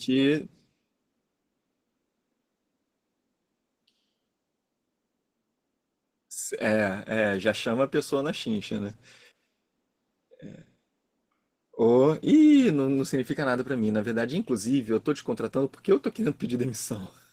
gente é, é, já chama a pessoa na chincha, né? Ou, ih, não, não significa nada pra mim. Na verdade, inclusive, eu tô te contratando porque eu tô querendo pedir demissão.